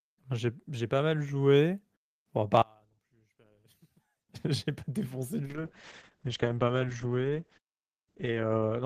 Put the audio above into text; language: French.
J'ai pas mal joué. Bon, pas non plus, j'ai pas, pas défoncé le jeu, mais j'ai quand même pas mal joué. Et euh, non,